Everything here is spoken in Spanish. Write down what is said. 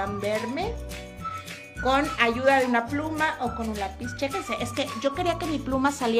verme con ayuda de una pluma o con un lápiz. Chéquense, es que yo quería que mi pluma saliera